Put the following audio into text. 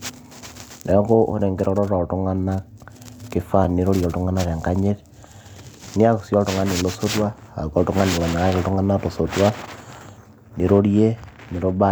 neeku ore enkiroroto ooltung'anak keifaa nirorie iltung'anak tenkanyit niaku sii oltung'ani losotua aaku oltung'ani onyikaki iltung'anak tosotua nirorie nirubare